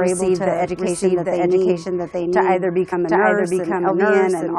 able to receive the education that they need to either become a nurse, an LVN, an